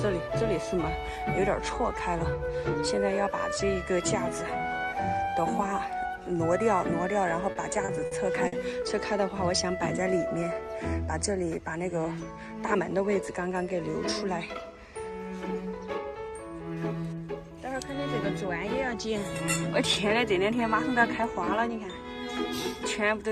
这里这里是门，有点错开了。现在要把这一个架子的花挪掉，挪掉，然后把架子撤开，撤开的话，我想摆在里面，把这里把那个大门的位置刚刚给留出来。等会肯定这个砖也要剪。我天嘞，这两天马上都要开花了，你看。全部都